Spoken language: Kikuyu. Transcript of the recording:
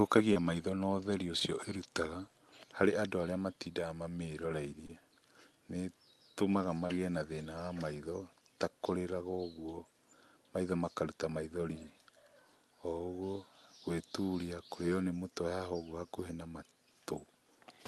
ĩthũkagia maitho na ũtheri ũcio ĩrutaga, harĩ andũ arĩa matindaga mamĩroreirie. Nĩ ĩtũmaga magĩe na thĩna wa maitho, ta kũriraga ũguo, maitho makaruta maithori o ũguo, gũĩturia, kũrĩo nĩ mũtwe haha ũguo hakuhĩ na matũ.